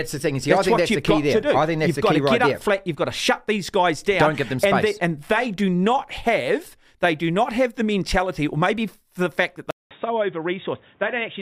the thing. See, that's I think have got to do. I think that's you've the key right You've got to get up flat. You've got to shut these guys down. Don't give them space. and they, and they do not have they do not have the mentality, or maybe the fact that they are so over resourced, they don't actually